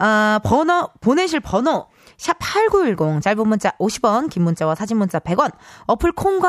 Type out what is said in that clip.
아, 번호, 보내실 번호. 샵8910 짧은 문자 50원 긴 문자와 사진 문자 100원 어플 콩과